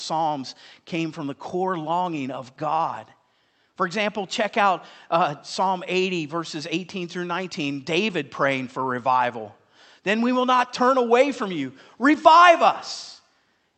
Psalms came from the core longing of God. For example, check out uh, Psalm 80, verses 18 through 19, David praying for revival. Then we will not turn away from you. Revive us.